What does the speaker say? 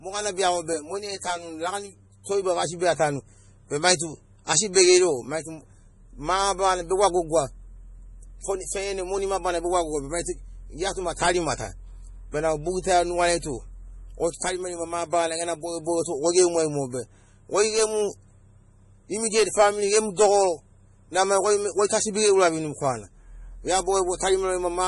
moḡana beiaḡo be monai etanuni laḡani toi ba vasi beatanu be maitu asi beḡere o. Mai tu mabarana begwa gogoa. fene moni mabarana beḡwa- gogoa be maitu ḡia tu ma tarima ta bena boḡitaiani nuḡariai tu ḡoi tarimarima mabarana ḡena boḡeboḡe tu ḡoi ḡemuai moḡo be ḡoi ḡemu imidiet famili ḡemu doḡoro na ma ḡoi- ḡoi tu asi beḡe- uranimuni korana ḡera boḡeboḡe tarimarima